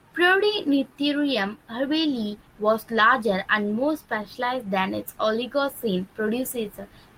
"Prodeinotherium hobleyi" was larger and more specialised than its Oligocene predecessor